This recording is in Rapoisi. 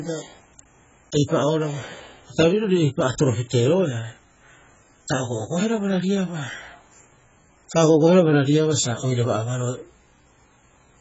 eipa'ooraba, bo tabirirori eipa atoro piteeroeaa, ta ogo'ogoehara barariabaa. Ta ogo'ogoehara barariaba sa oiaba abaroe